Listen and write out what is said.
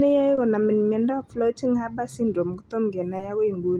ne yoe konamin miondap Floating Harbor syndrome kotom kenai agoi nguni.